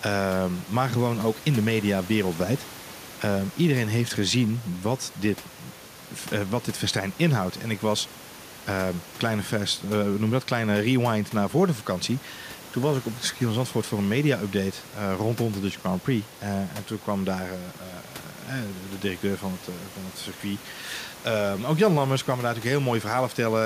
ehm, maar gewoon ook in de media wereldwijd. Ehm, iedereen heeft gezien wat dit, eh, wat dit festijn inhoudt. En ik was Um, kleine fest, noem dat kleine rewind naar voor de vakantie. Toen was ik op het van Zandvoort voor een media-update eh, rondom de Dutch Grand Prix. Eh, en toen kwam daar eh, de directeur van het, van het circuit. Ehm, ook Jan Lammers kwam daar natuurlijk heel mooie verhalen vertellen.